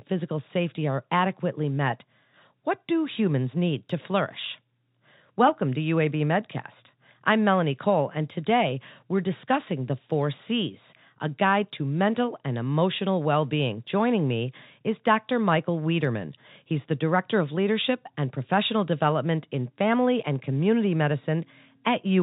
physical safety are adequately met, what do humans need to flourish? Welcome to UAB Medcast. I'm Melanie Cole, and today we're discussing the four C's, a guide to mental and emotional well being. Joining me is Dr. Michael Wiederman. He's the Director of Leadership and Professional Development in Family and Community Medicine at